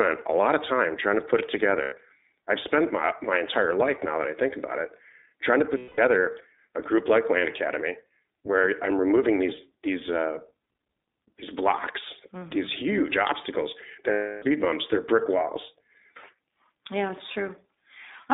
spent a lot of time trying to put it together. I've spent my, my entire life now that I think about it, trying to put together a group like Land Academy where I'm removing these, these, uh, these blocks, mm-hmm. these huge obstacles. They're speed bumps, they're brick walls. Yeah, that's true.